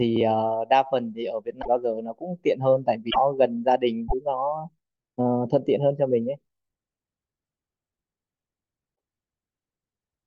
thì ờ, đa phần thì ở Việt bao giờ nó cũng tiện hơn tại vì nó gần gia đình thứ nó ờ, thuận tiện hơn cho mình ấy.